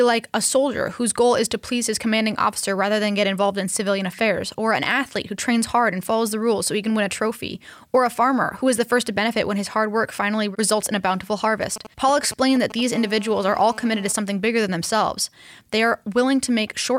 like a soldier whose goal is to please his commanding officer rather than get involved in civilian affairs, or an athlete who trains hard and follows the rules so he can win a trophy, or a farmer who is the first to benefit when his hard work finally results in a bountiful harvest. Paul explained that these individuals are all committed to something bigger than themselves. They are willing to make short